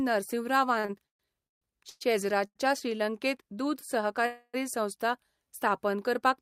नरसिंह रावान शेजराच्या श्रीलंकेंत दूद सहकारी संस्था स्थापन करपाक